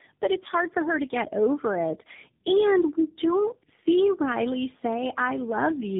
but it's hard for her to get over it. And we don't see Riley say, I love